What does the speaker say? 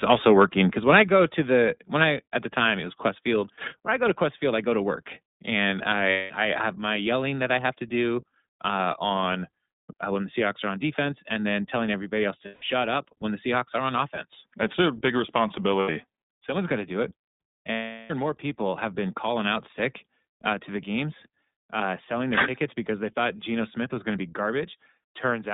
also working because when I go to the when I at the time it was Qwest Field. When I go to Qwest Field, I go to work and I I have my yelling that I have to do uh, on uh, when the Seahawks are on defense, and then telling everybody else to shut up when the Seahawks are on offense. It's a big responsibility. Someone's got to do it, and more people have been calling out sick uh, to the games, uh, selling their tickets because they thought Geno Smith was going to be garbage. Turns